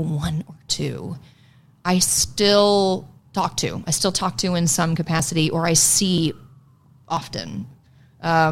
one or two, I still talk to. I still talk to in some capacity or I see often